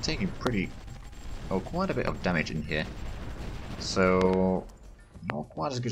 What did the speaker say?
taking pretty... Oh, quite a bit of damage in here. So... Not quite as good